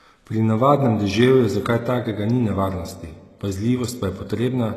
Pri navadnem deževju za kaj takega ni nevarnosti, pazljivost pa je potrebna,